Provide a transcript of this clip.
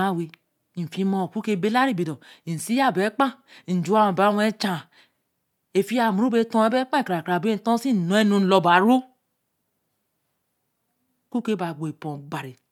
we-l. ti mo wa o kur ke be lare bodo nsi yāā be kbe. ē j̄on wa ba wen cha ā e fiyna manu baā do we-l be kb kara kara bāa ntor. sī n̄no nu e lor ba ru. ku kēē bāā gbo epo obarī